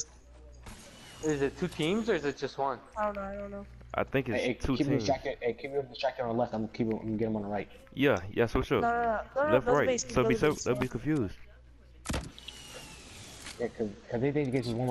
Is it two teams or is it just one? I don't know. I don't know. I think it's hey, two keep teams. Distracted, hey, keep him jacket on the left. I'm keep him, i get him on the right. Yeah, yeah, so sure. No, no, no, no left, no, right. so be so, they'll be confused. Yeah, cause, cause they think it's just one